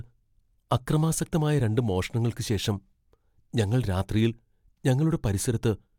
അക്രമാസക്തമായ രണ്ട് മോഷണങ്ങൾക്ക് ശേഷം ഞങ്ങൾ രാത്രിയിൽ ഞങ്ങളുടെ പരിസരത്ത്